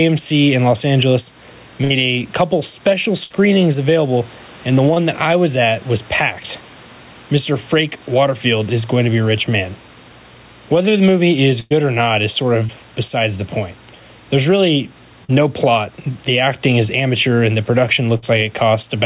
AMC in Los Angeles made a couple special screenings available and the one that I was at was packed. Mr. Frake Waterfield is going to be a rich man. Whether the movie is good or not is sort of besides the point. There's really no plot, the acting is amateur, and the production looks like it cost